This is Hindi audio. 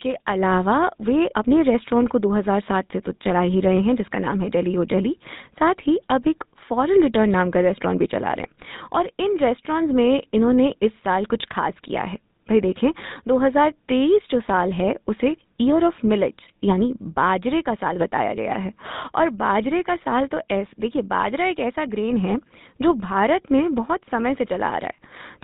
इसके अलावा वे अपने रेस्टोरेंट को 2007 से तो चला ही रहे हैं जिसका नाम है डेली ओ डेली साथ ही अब एक फॉरेन रिटर्न नाम का रेस्टोरेंट भी चला रहे हैं और इन रेस्टोरेंट्स में इन्होंने इस साल कुछ खास किया है भाई देखें 2023 जो साल है उसे ईयर ऑफ मिलेट्स यानी बाजरे का साल बताया गया है और बाजरे का साल तो ऐसा देखिए बाजरा एक ऐसा ग्रेन है जो भारत में बहुत समय से चला आ रहा है